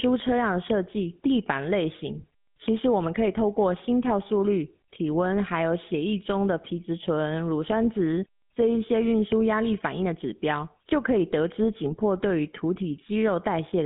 输车辆的设计、地板类型，其实我们可以透过心跳速率、体温，还有血液中的皮质醇、乳酸值。这一些运输压力反应的指标，就可以得知紧迫对于图体肌肉代谢